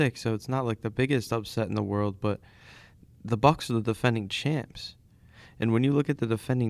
so it's not like the biggest upset in the world, but the Bucks are the defending champs. And when you look at the defending